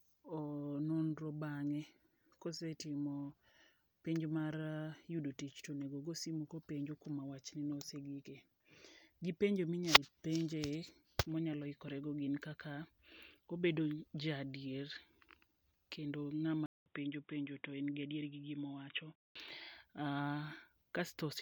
nonro bang'e. Kosetimo penj ma yudo tich to onego go simo kopenjo kuma wachno osegike gi penjo minya penje monyalo ikorego gik kaka kobedo ja adier kendo ng'ama kapenjo penjo to en gi adieri gi gima owacho. Kasto